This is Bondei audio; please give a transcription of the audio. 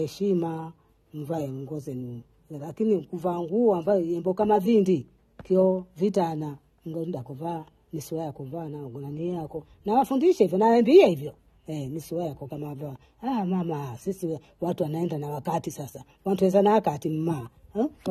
heshima, mvae nguo zenu, lakini kuvaa nguo ambayo yembo kama vindi kio vitana. mbie nguo ya kuvaa, ni sura ya kuvaa na nii yako, nawafundisha hivyo, nawambia hivyo, ni suai yako kama vaa, mama sisi watu wanaenda na wakati sasa, wantunza na wakati mma,